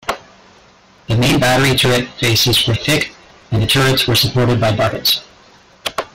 The main battery turret faces were thick, and the turrets were supported by barbettes.